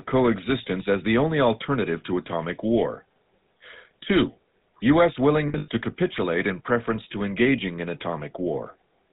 coexistence as the only alternative to atomic war. 2. U.S. willingness to capitulate in preference to engaging in atomic war.